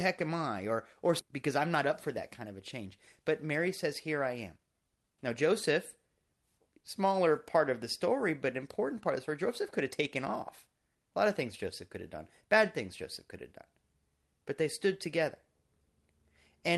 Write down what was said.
heck am I or or because I'm not up for that kind of a change. But Mary says, "Here I am." Now Joseph, smaller part of the story but important part of the story, Joseph could have taken off. A lot of things Joseph could have done. Bad things Joseph could have done. But they stood together. And